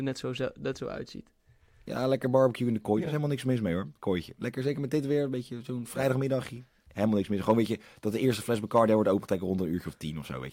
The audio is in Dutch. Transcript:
net zo, dat zo uitziet. Ja, lekker barbecue in de kooi. Er is helemaal niks mis mee hoor. Kooitje. Lekker, zeker met dit weer. Een beetje zo'n vrijdagmiddagje helemaal niks mis. Gewoon weet je, dat de eerste fles daar wordt opengetrokken rond een uurtje of tien of zo, weet